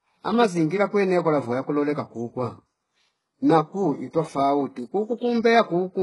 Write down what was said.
ama zingira kwene okalavuya kuloleka kuukwa na kuu itofauti kuuku kumbeya kuku